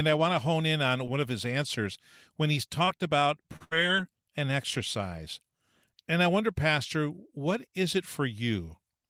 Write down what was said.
And I want to hone in on one of his answers when he's talked about prayer and exercise. And I wonder, Pastor, what is it for you?